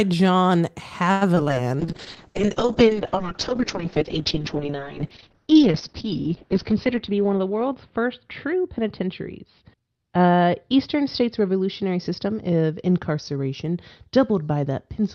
John Haviland and opened on October 25th, 1829, ESP is considered to be one of the world's first true penitentiaries. Uh, Eastern states' revolutionary system of incarceration, doubled by the